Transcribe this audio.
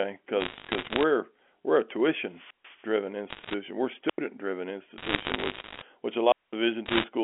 Because because we're we're a tuition driven institution, we're student driven institution, which which a Division two schools